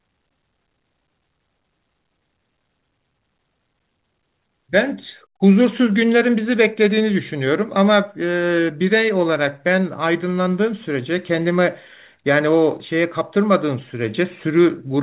Ben huzursuz günlerin bizi beklediğini düşünüyorum ama e, birey olarak ben aydınlandığım sürece kendime yani o şeye kaptırmadığım sürece sürü